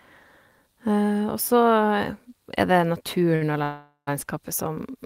Og så er det naturen og landskapet som